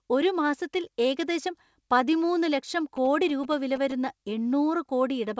! ഒരു മാസത്തിൽ ഏകദേശം പതിമൂന്ന് ലക്ഷം കോടി രൂപ വില വരുന്ന എണ്ണൂറ് കോടി